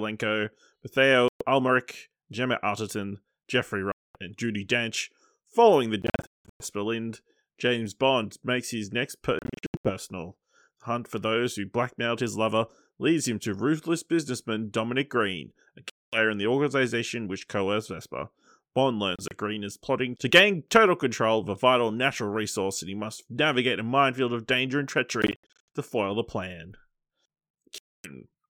Kurylenko, Mathieu Amalric, Gemma Arterton, Jeffrey Wright, and Judi Dench. Following the death of Vesper Lynd, James Bond makes his next mission personal. The hunt for those who blackmailed his lover leads him to ruthless businessman Dominic Green, a key player in the organization which coerced Vesper. Bond learns that Green is plotting to gain total control of a vital natural resource and he must navigate a minefield of danger and treachery to foil the plan. Kieran,